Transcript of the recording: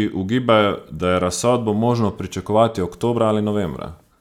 ugibajo, da je razsodbo možno pričakovati oktobra ali novembra.